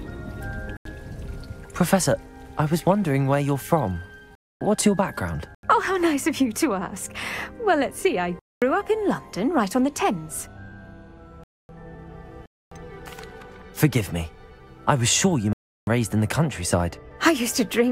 Professor, I was wondering where you're from. What's your background? Oh, how nice of you to ask. Well, let's see, I grew up in London, right on the Thames. Forgive me. I was sure you raised in the countryside. I used to dream